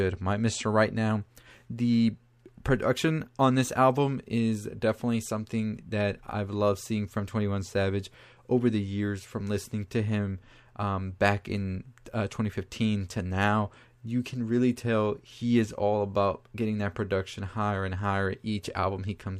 good my mr right now the production on this album is definitely something that I've loved seeing from 21 Savage over the years from listening to him um, back in uh, 2015 to now. You can really tell he is all about getting that production higher and higher each album he comes